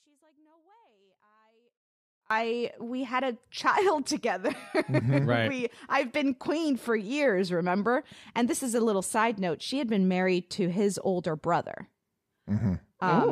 She's I we had a child together. Mm-hmm. right. we I've been queen for years, remember? And this is a little side note. She had been married to his older brother. Mm-hmm. Um,